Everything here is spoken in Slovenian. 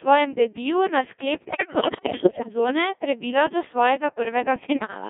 svojem debiju na sklepnem mastersu sezone prebila do svojega prvega finala.